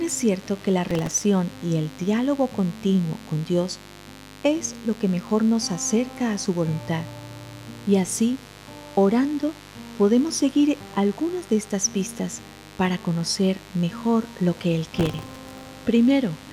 es cierto que la relación y el diálogo continuo con Dios es lo que mejor nos acerca a su voluntad. Y así, orando, podemos seguir algunas de estas pistas para conocer mejor lo que Él quiere. Primero,